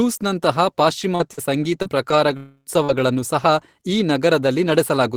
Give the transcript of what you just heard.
ಬ್ಲೂಸ್ನಂತಹ ಪಾಶ್ಚಿಮಾತ್ಯ ಸಂಗೀತ ಪ್ರಕಾರಗಳ ಉತ್ಸವಗಳನ್ನು ಸಹ ಈ ನಗರದಲ್ಲಿ ನಡೆಸಲಾಗುತ್ತದೆ.